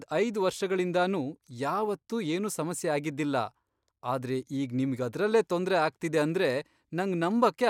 ಐದ್ ವರ್ಷಗಳಿಂದನೂ ಯಾವತ್ತೂ ಏನೂ ಸಮಸ್ಯೆ ಆಗಿದ್ದಿಲ್ಲ. ಆದ್ರೆ ಈಗ್ ನಿಮ್ಗ್ ಅದ್ರಲ್ಲೇ ತೊಂದ್ರೆ ಆಗ್ತಿದೆ ಆಂದ್ರೆ ನಂಗ್ ನಂಬಕ್ಕೇ